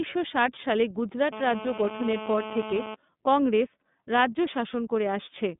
ঊনিশশো ষাট সালে গুজরাট রাজ্য গঠনের পর থেকে কংগ্রেস রাজ্য শাসন করে আসছে।